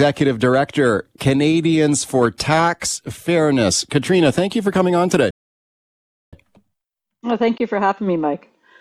executive director, Canadians for Tax Fairness. Katrina, thank you for coming on today. Well, thank you for having me, Mike.